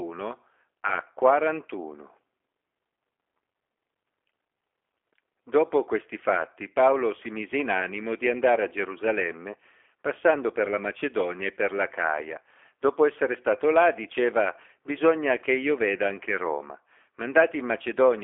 a 41. Dopo questi fatti Paolo si mise in animo di andare a Gerusalemme, passando per la Macedonia e per la Caia. Dopo essere stato là, diceva, bisogna che io veda anche Roma. Mandati in Macedonia